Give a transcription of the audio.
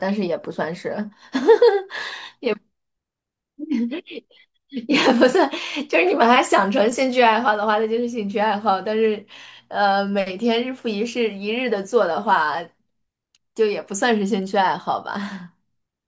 但是也不算是，也不算，就是你把它想成兴趣爱好的话，那就是兴趣爱好，但是呃，每天日复一日一日的做的话，就也不算是兴趣爱好吧。